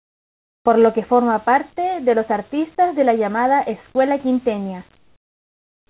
Por lo que forma parte de los artistas de la llamada Escuela Quiteña.